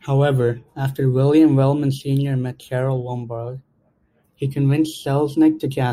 However, after William Wellman Senior met Carole Lombard, he convinced Selznick to cast